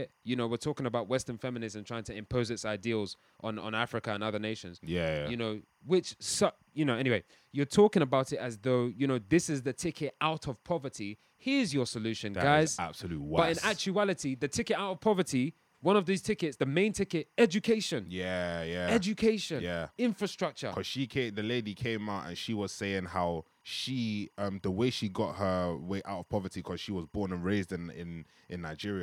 You know, we're talking about Western feminism trying to impose its ideals on on Africa and other nations. Yeah. yeah. You know, which su- you know. Anyway, you're talking about it as though you know this is the ticket out of poverty. Here's your solution, that guys. absolute. Worse. But in actuality, the ticket out of poverty one of these tickets, the main ticket, education. Yeah, yeah. Education. Yeah. Infrastructure. Because she came, the lady came out and she was saying how she um the way she got her way out of poverty because she was born and raised in, in in Nigeria.